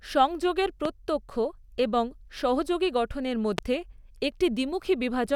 সংযোগের প্রত্যক্ষ এবং সহযোগী গঠনের মধ্যে একটি দ্বিমুখী বিভাজন